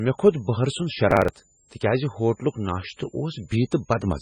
مےٚ کھوٚت بہرٕ سُند شرارتھ تکیاز ہوٹلک ناشتہٕ اوس بی تہٕ بد مزٕ۔